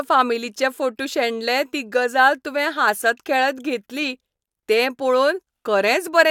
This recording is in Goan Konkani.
फामिलीचे फोटू शेणले ती गजाल तुवें हांसत खेळत घेतली तें पळोवन खरेंच बरें